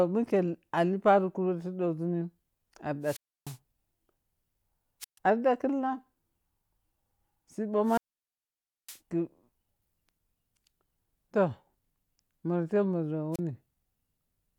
mike ali pari kurbe tiya dozunim ari an dakbnon siba tih toh mun jeb munda wuni